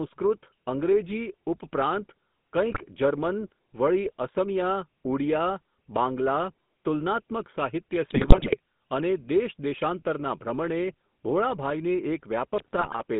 સંસ્કૃત, અંગ્રેજી ઉપ પ્રાંત કંઈક જર્મન, વળી અસમિયા, ઉડિયા, બાંગલા, તુલનાત્મક સાહિત્ય સેવને, અને દેશ દેશાંતરના ભ્રમણે, ભોળાભાઈને એક વ્યાપકતા આપે